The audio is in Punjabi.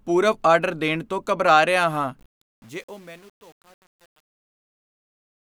ਪੂਰਵ ਆਰਡਰ ਦੇਣ ਤੋਂ ਘਬਰਾ ਰਿਹਾ ਹਾਂ ਜੇ ਉਹ ਮੈਨੂੰ ਧੋਖਾ ਦਿੰਦੇ ਹਨ ਤਾਂ ਕੀ ਹੋਵੇਗਾ?